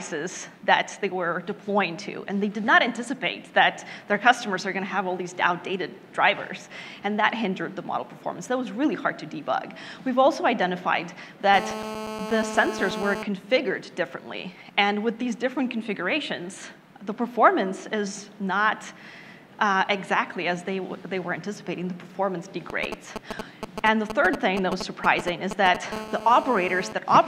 devices that they were deploying to. And they did not anticipate that their customers are going to have all these outdated drivers. And that hindered the model performance. That was really hard to debug. We've also identified that the sensors were configured differently. And with these different configurations, the performance is not uh, exactly as they, they were anticipating, the performance degrades. And the third thing that was surprising is that the operators that